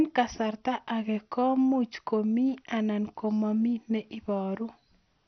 Eng' kasarta ag'e ko much ko mii anan komamii ne ibaru